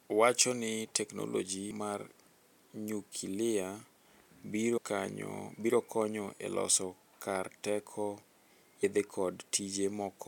wacho ni teknoloji mar nyukilia biro konyo e loso kar teko, yedhe kod tije moko